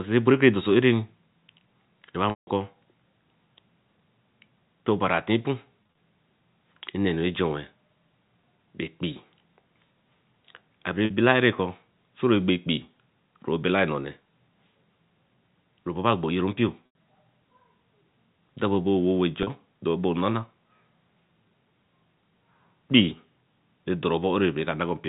brekebo rah dorso erere owamor kor tin obari atinpun enennu rah junwe ekpee abere bilaere kor soro gbe ekpee robeliar nonne. Agbonron mpio dabobo weyrinju dor bo nana kpee dor obor erere bah ka na mpioyo